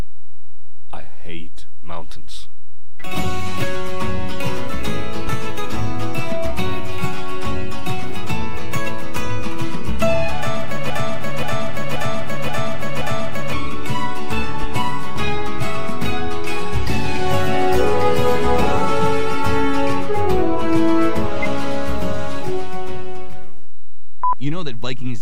I hate mountains. You know that Vikings